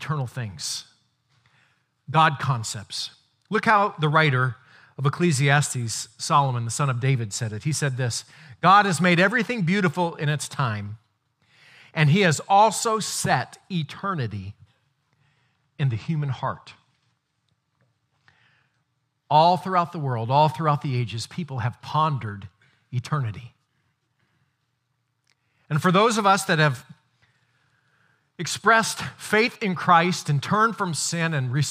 eternal things, God concepts. Look how the writer of Ecclesiastes, Solomon, the son of David, said it. He said this God has made everything beautiful in its time, and he has also set eternity in the human heart. All throughout the world, all throughout the ages, people have pondered eternity. And for those of us that have expressed faith in Christ and turned from sin and